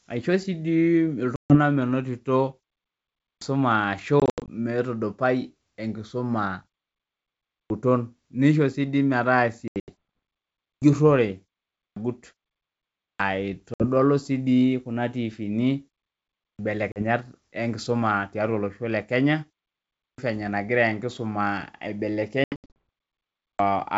aicho si deii iltungana menotito enkisuma ashu, meitudupai enkisuma nguton, neisho sii dei metaasie enjurore nagut, aitodolu sii dei kuna ntiviini inkibelekenyat enkisuma tiatua elosho le Kenya, venye nagira nkisuma aibelekeny